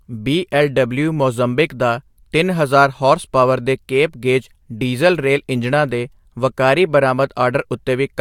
BLW Mozambique ਦਾ ਤਿੰਨ ਹਜ਼ਾਰ ਹਾਰਸ ਪਾਵਰ ਦੇ ਕੇਪ ਗੇਜ ਡੀਜ਼ਲ ਰੇਲ ਇੰਜਣਾਂ ਦੇ ਵੱਕਾਰੀ ਬਰਾਮਦ ਆਰਡਰ ਉੱਤੇ ਵੀ